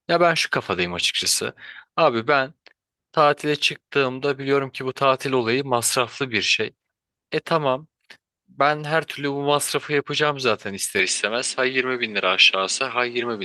Ya ben şu kafadayım açıkçası. Abi ben Tatile çıktığımda biliyorum ki bu tatil olayı masraflı bir şey. E tamam ben her türlü bu masrafı yapacağım zaten ister istemez. Ha 20 bin lira aşağısı ha 20